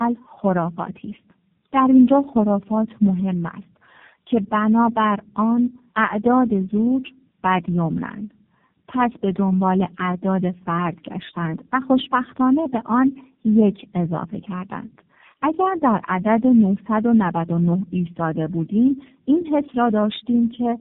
خرافاتی است. در اینجا خرافات مهم است که بنابر آن اعداد زوج بدیمنن. پس به دنبال اعداد فرد گشتند و خوشبختانه به آن یک اضافه کردند. اگر در عدد 999 ایستاده بودیم این حس را داشتیم که